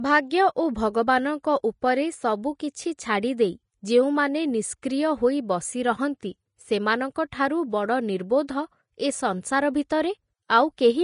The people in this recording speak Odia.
ଭାଗ୍ୟ ଓ ଭଗବାନଙ୍କ ଉପରେ ସବୁକିଛି ଛାଡ଼ିଦେଇ, ଯେଉଁମାନେ ନିଷ୍କ୍ରିୟ ହୋଇ ବସି ରହନ୍ତି, ସେମାନଙ୍କଠାରୁ ବଡ଼ ନିର୍ବୋଧ ଏ ସଂସାର ଭିତରେ ଆଉ କେହି